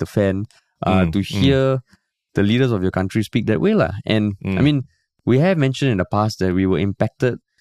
the fan uh, mm. to mm. hear the leaders of your country speak that way la. and i mm. mean we have mentioned in the past that we were impacted